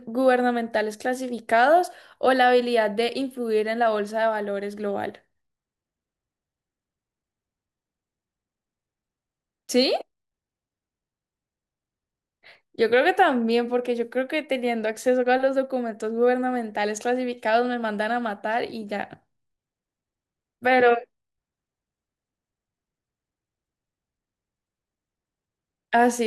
gubernamentales clasificados o la habilidad de influir en la bolsa de valores global? ¿Sí? Yo creo que también, porque yo creo que teniendo acceso a los documentos gubernamentales clasificados me mandan a matar y ya. Pero así